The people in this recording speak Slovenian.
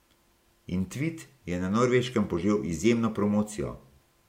In tvit je na Norveškem požel izjemno promocijo.